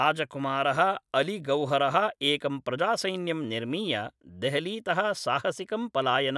राजकुमारः अली गौहरः एकं प्रजासैन्यं निर्मीय देहलीतः साहसिकं पलायनं